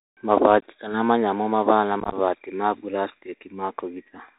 Mabati kana manyamũ mahana mabati ma buracitĩki ma kũgita.